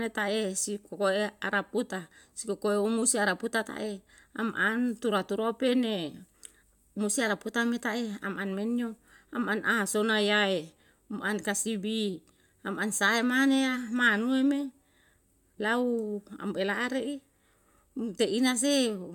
ta'e, si kokoe araputa, sikokoe omusi araputa tae am antura turape ne musi araputa me tai am an men yo, am an asona yae, am an kasibi, am an asae mane ya, manuwe me lau am ela are'i, um te'ina sehu,